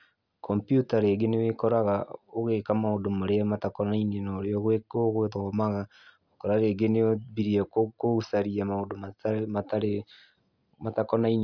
kompiuta rĩngĩ nĩ ũkoraga ũgĩka maũndũ marĩa matakonainie na ũrĩa ũgũthomaga. Ũkoraga rĩngĩ nĩ wambirie gũcaria maũndũ matarĩ, matakonainie